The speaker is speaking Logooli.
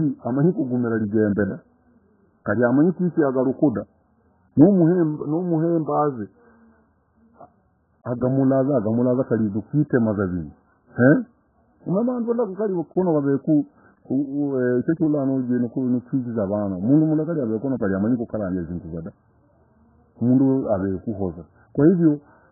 kandii amanyi kugimalah kigemb dahv kali amanyi kushagah lukuuu dah no mwiii imbazii amra amra vuzaa kali kwiitemah vuzaa eeeee umanye vanduu valah kali mikono waveeku kali no ulah chivekuu nooomm kugizanah vaanah mnduu ata amanyi kukarah zuguzah dah mnduu avekuuvuzaa kwaivyo.